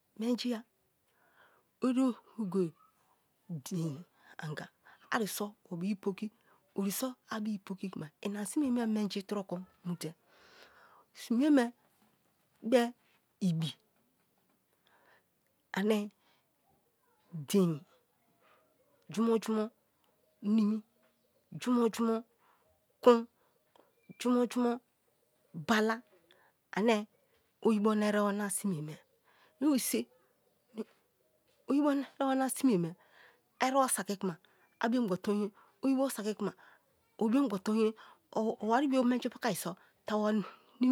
menji a dein anga ari so obibi poki, ori so abi poki kuma ina sime me menji turoko mu te sime me be ibi ane dein, jumo-jumo ninu, jumo-jumo kun, jumo-jumo bala, ane oyibo na erebo sime oyibo na erebo na sime me erebo saki kuma, a biongho tonye, oyebo saki tuma o biongbo tonye. O wari bio menji pokai so tabo